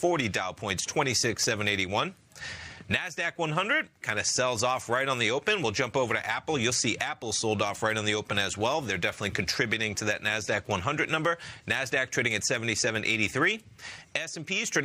40 Dow points, 26,781. NASDAQ 100 kind of sells off right on the open. We'll jump over to Apple. You'll see Apple sold off right on the open as well. They're definitely contributing to that NASDAQ 100 number. NASDAQ trading at 77.83. S&P is trading